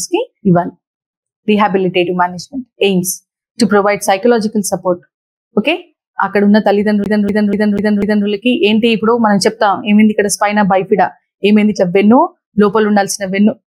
ఇవ్వాలి rehabilitative management aims to provide psychological support okay అక్కడ ఉన్న తల్లిదండ్రులకి ఏంటి ఇప్పుడు మనం చెప్తాం ఏమైంది ఇక్కడ స్పైన్ బైఫిడా ఏమైంది ఇట్లా వెన్ను లోపల ఉండాల్సిన వెన్ను